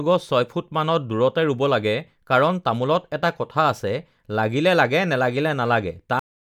গছ ছয়ফুট মানত দূৰতে ৰুব লাগে কাৰণ তামোলত এটা কথা আছে লাগিলে লাগে নেলাগিলে নালাগে